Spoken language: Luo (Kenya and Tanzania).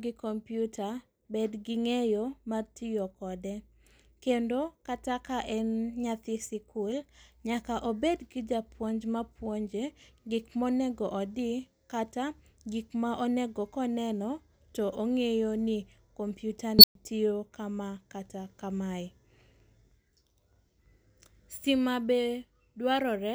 gi computer, bed ging'eyo mar tiyo kode. Kendo kata ka en nyathi sikul, nyaka obed gi japuonj ma puonje, gik monego odii kata gik ma onego ko neno to ong'eyo ni computer tiyo kama kata kamaye. Stima be dwarore